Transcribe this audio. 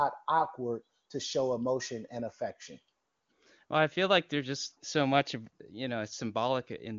not awkward to show emotion and affection. Well, I feel like there's just so much, you know, symbolic in